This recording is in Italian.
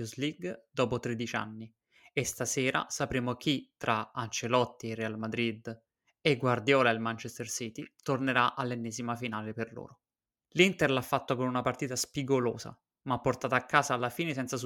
League dopo 13 anni e stasera sapremo chi tra Ancelotti e Real Madrid e Guardiola e il Manchester City tornerà all'ennesima finale per loro. L'Inter l'ha fatto con una partita spigolosa, ma portata a casa alla fine senza